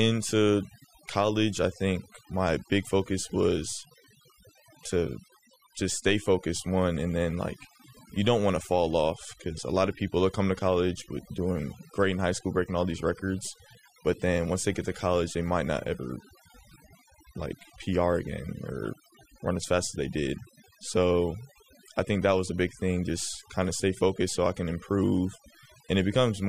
into college, I think my big focus was to just stay focused one and then like you don't want to fall off because a lot of people will come to college with doing great in high school breaking all these records but then once they get to college they might not ever like pr again or run as fast as they did so i think that was a big thing just kind of stay focused so i can improve and it becomes